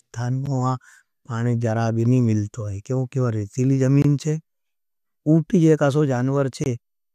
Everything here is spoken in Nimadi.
उटी ज एक असो जानवर छे,